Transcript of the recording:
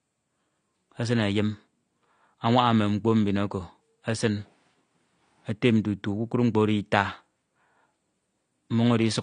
esin eyin anwaña mme mkpo mbin oko esin etem tutu kpukpru mkpo oro ita mmoñ oro